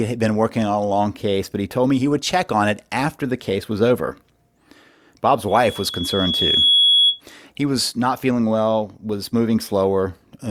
had been working on a long case, but he told me he would check on it after the case was over. Bob's wife was concerned too. He was not feeling well, was moving slower, and